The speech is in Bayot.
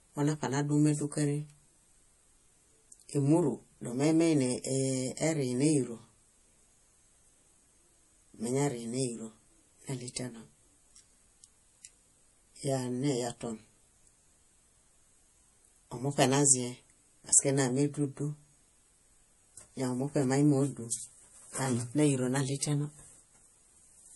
aṗanadumedu káree, émuru dómeimeinierineiro, dómeinierineiro neɭiteno, yane yaton omoṗenaziẽe mámedudu, ñamuṗe máimodunairo naɭiteno,